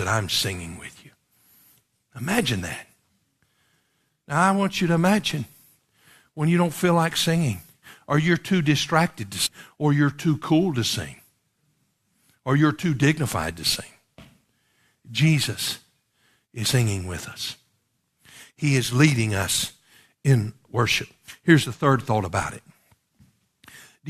I'm singing with you. Imagine that. Now, I want you to imagine when you don't feel like singing, or you're too distracted to or you're too cool to sing, or you're too dignified to sing. Jesus is singing with us, He is leading us in worship. Here's the third thought about it Do